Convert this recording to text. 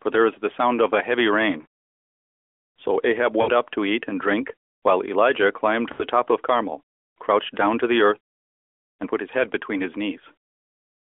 for there is the sound of a heavy rain. So Ahab went up to eat and drink, while Elijah climbed to top of Carmel, crouched down to the earth, and put his head between his knees.